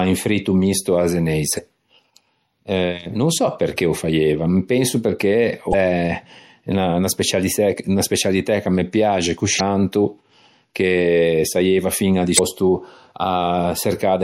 un frito misto a-a zeneise. Eh no ô sò perché o faieiva, penso perché o l'è unna specialitæ ch'a me piaxe coscì tanto che saieiva fiña dispòsto à çercâ de